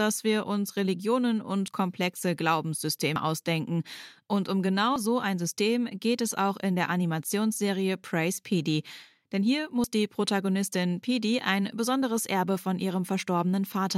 dass wir uns Religionen und komplexe Glaubenssysteme ausdenken. Und um genau so ein System geht es auch in der Animationsserie Praise PD. Denn hier muss die Protagonistin PD ein besonderes Erbe von ihrem verstorbenen Vater